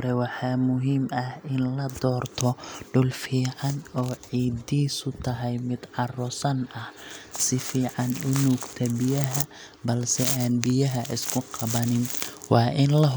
waxaa muhiim ah in la doorto dhul fiican oo ciiddiisu tahay mid carro san ah, si fiican u nuugta biyaha, balse aan biyaha isku qabanin. Waa in la